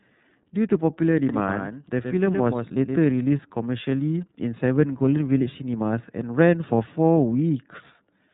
due to popular demand the film was later released commercially in seven Golden Village cinemas and ran for four weeks